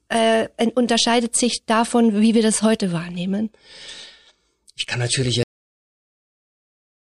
äh, unterscheidet sich davon, wie wir das heute wahrnehmen? Ich kann natürlich jetzt eine